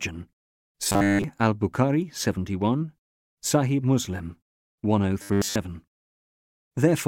Sahih al Bukhari 71, Sahih Muslim 1037. Therefore,